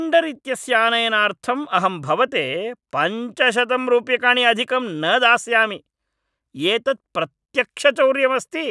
इत्यस्य आनयनार्थम् अहं भवते पञ्चशतं रूप्यकाणि अधिकं न दास्यामि। एतत् प्रत्यक्षचौर्यम् अस्ति!